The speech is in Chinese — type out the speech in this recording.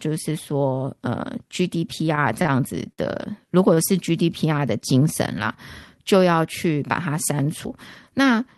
就是说，呃，GDPR 这样子的，如果是 GDPR 的精神啦，就要去把它删除。那